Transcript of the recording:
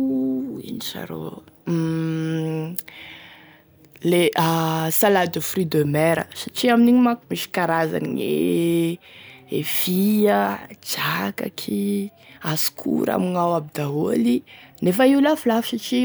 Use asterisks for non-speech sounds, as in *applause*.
*hesitation* ino sa ro *hesitation* le a *hesitation* salade de fruits de mer satria amin'igny manko misy karazany e *hesitation* e fia, drakaky, asokora amignao aby daholy nefa io lafolafo satria